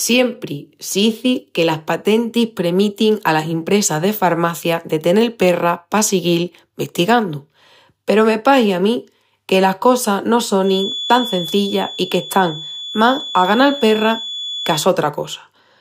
Siempri s'izi que las patentis premitin alas impresas de farmacia de tenel perras pa siguil vestigandu. Peru me pahi a mí que las cosas no sonin tan cenzillas i qu'están más a ganal perras qu'a sotra cosa.